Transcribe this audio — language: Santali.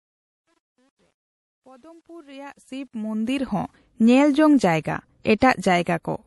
ᱜᱩᱬᱯᱩᱨ ᱥᱩᱨ ᱨᱮ ᱯᱚᱫᱚᱢᱯᱩᱨ ᱨᱮᱭᱟᱜ ᱥᱤᱵᱚ ᱢᱩᱸᱫᱽᱨᱤ ᱦᱚᱸ ᱧᱮᱞ ᱡᱚᱝ ᱡᱟᱭᱜᱟ ᱾ ᱮᱴᱟᱜ ᱡᱟᱭᱜᱟ ᱠᱚ᱾